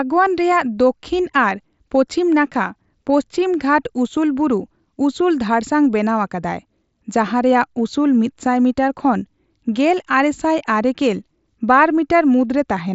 ᱵᱟᱜᱽᱣᱟᱱ ᱨᱮᱭᱟᱜ ᱫᱚᱠᱠᱷᱤᱱ ᱟᱨ ᱯᱚᱪᱷᱤᱢ ᱱᱟᱠᱷᱟ ᱯᱚᱪᱷᱤᱢ ᱜᱷᱟᱴ ᱩᱥᱩᱞ ᱵᱩᱨᱩ ᱩᱥᱩᱞ ᱫᱷᱟᱲᱥᱟᱝ ᱵᱮᱱᱟᱣ ᱟᱠᱟᱫᱟᱭ, ᱡᱟᱦᱟᱸ ᱨᱮᱭᱟᱜ ᱩᱥᱩᱞ ᱢᱤᱛᱥᱟᱭ ᱢᱤᱴᱟᱨ ᱠᱷᱚᱱ ᱜᱮᱞ ᱟᱨᱮᱥᱟᱭ ᱟᱨᱮᱜᱮᱞ ᱵᱟᱨ ᱢᱤᱴᱟᱨ ᱢᱩᱫᱽᱨᱮ ᱛᱟᱦᱮᱱᱟ